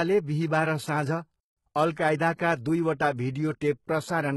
बिहीबार साँझ अल कायदाका दुईवटा भिडियो टेप प्रसारण